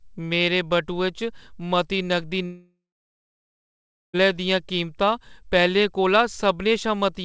मेरे बटुए च मती नगदी पेट्रोलै दियां कीमतां पैह्‌लें कोला सभनें शा मतियां